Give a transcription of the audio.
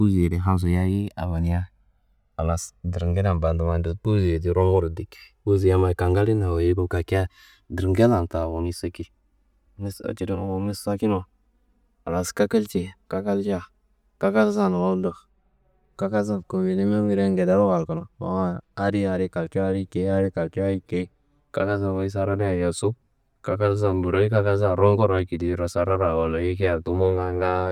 kuzi yedi hamsu yayi awonia, halas dringellan baduwu baduwu kuzi yedi runguro diki. Kuzi yammayi kangalin awoyei kakea dringellan ta awoni saki halas kakalcei, kakalja kakalsa bundo kakalsu kominemangedea ngedero walkano mawa adiye adi kake, adi ciyia adi kake, adi ciyi kalasu wu sarania yosu. Kakalsa buroyi kakalsa runguro akediro sararo awoni yikia gumbunga ngaayo